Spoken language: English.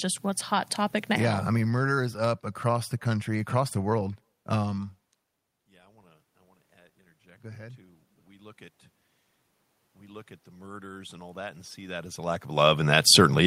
just what's hot topic now. Yeah, I mean murder is up across the country, across the world. Um, yeah, I want to. I want to interject. Go ahead. Too. We look at we look at the murders and all that and see that as a lack of love, and that certainly